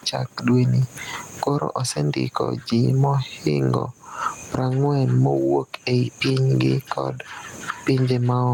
chak dweni, koro osendiko ji mahingo 40 mowuok ei piny gi kod pinje maoko.